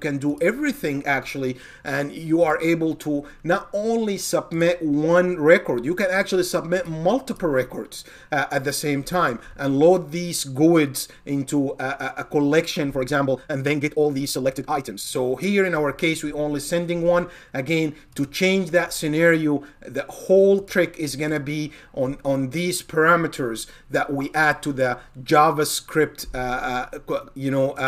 can do everything actually and you are able to not only submit one record you can actually submit multiple records uh, at the same time and load these GUIDs into a, a collection for example and then get all these selected items so here in our case we only sending one again to change that scenario, the whole trick is going to be on, on these parameters that we add to the JavaScript, uh, uh, you know,